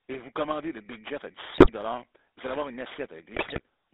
Et vous commandez le Big Jeff à 17 Vous allez avoir une assiette avec des frites. Vous